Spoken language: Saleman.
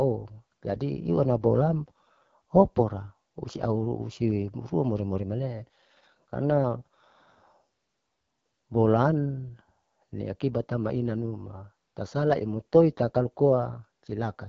ko jadi iunam bolaam opura osi tahu osi ruan baru amori malee karna bolaam niakibatam maina numa tasala imutoi takalokoa cilakati,